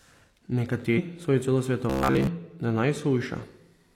Nekateri so ji celo svetovali, da naj shujša.